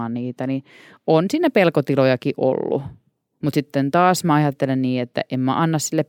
niitä, niin on sinne pelkotilojakin ollut. Mutta sitten taas mä ajattelen niin, että en mä anna sille